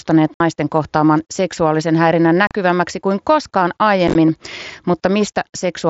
nostaneet naisten kohtaamaan seksuaalisen häirinnän näkyvämmäksi kuin koskaan aiemmin. Mutta mistä